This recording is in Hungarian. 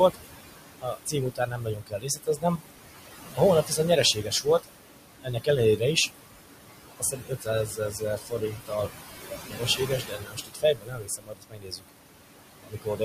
volt, a cím után nem nagyon kell részleteznem. A hónap viszont nyereséges volt, ennek ellenére is. Azt hiszem 500 ezer forinttal lett nyereséges, de most így fejben emlékszem, majd ezt megnézzük, amikor